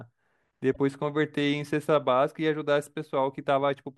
depois converter em cesta básica e ajudar esse pessoal que tava tipo